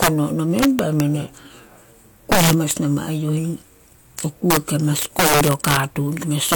hakono nomen bae men e kui hamanas nomae youh o kuo ke mas kuo dio katuun ke me